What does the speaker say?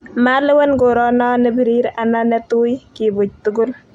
malewen korono ne birir ana ne tui kiibuch tugul